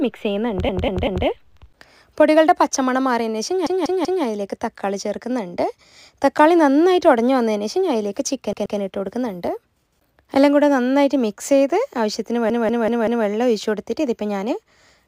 mix ചെയ്യുന്നുണ്ട് പൊടികളുടെ പച്ചമണം മാറിയതിനു ശേഷം ഞാൻ ഇതിലേക്ക് തക്കാളി ചേർക്കുന്നുണ്ട് തക്കാളി നന്നായിട്ട് ഉടഞ്ഞു വന്നതിന് ശേഷം ഞാൻ ഇതിലേക്ക് ചിക്കൻ ഇട്ട് കൊടുക്കുന്നുണ്ട് എല്ലാം കൂടെ നന്നായിട്ട് മിക്സ് ചെയ്ത് ആവശ്യത്തിന് വെള്ളം ഒഴിച്ചു കൊടുത്തിട്ട് ഇതിപ്പോൾ ഞാൻ